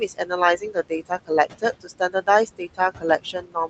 is analysing the data collected to standardise data collection norms moving